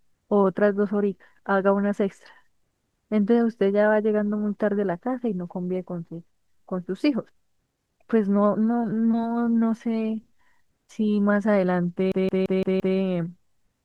o otras dos horitas, haga unas extras. Entonces usted ya va llegando muy tarde a la casa y no convive con sus, con sus hijos. Pues no, no, no, no sé si más adelante